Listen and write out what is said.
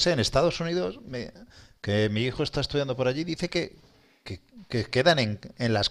sé, en Estados Unidos, me- que mi hijo está estudiando por allí, dice que, que, que quedan en, en las